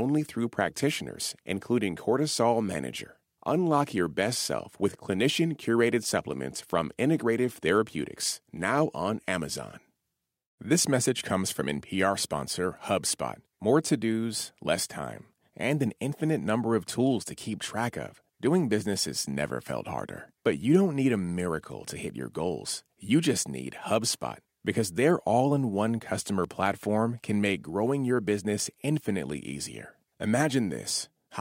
only through practitioners, including Cortisol Manager. Unlock your best self with clinician curated supplements from Integrative Therapeutics, now on Amazon. This message comes from NPR sponsor HubSpot. More to dos, less time, and an infinite number of tools to keep track of. Doing business has never felt harder, but you don't need a miracle to hit your goals. You just need HubSpot because their all in one customer platform can make growing your business infinitely easier. Imagine this